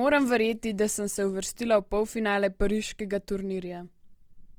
morem verjeti, da sem se uvrstila v polfinale pariškega turnirja.